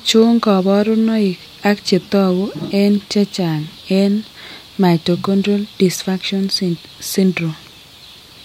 Achon kaborunoik ak chetogu eng' chechang' eng mitochondrial dysfunctions syndrome